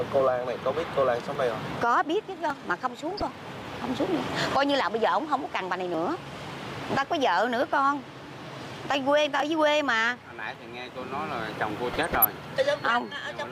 cô Lan này có biết cô Lan sống đây không có biết chứ con mà không xuống con không xuống nữa. coi như là bây giờ ông không có cần bà này nữa người ta có vợ nữa con tại quê tao dưới quê mà hồi nãy thì nghe cô nói là chồng cô chết rồi không